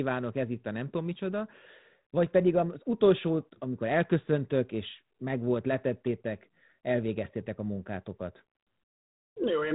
kívánok, ez itt a nem tudom micsoda, vagy pedig az utolsót, amikor elköszöntök, és megvolt, letettétek, elvégeztétek a munkátokat. Jó, én